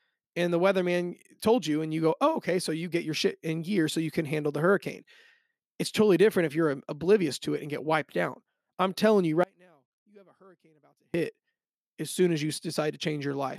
and the weatherman told you and you go, Oh, okay. So you get your shit in gear so you can handle the hurricane. It's totally different if you're um, oblivious to it and get wiped out. I'm telling you right now, you have a hurricane about to hit as soon as you decide to change your life.